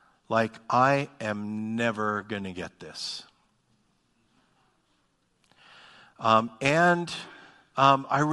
like, I am never going to get this. Um, and um, I